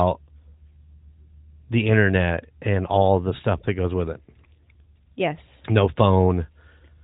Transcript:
the internet and all the stuff that goes with it? Yes. No phone,